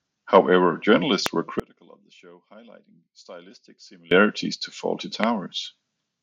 However, journalists were critical of the show, highlighting stylistic similarities to "Fawlty Towers".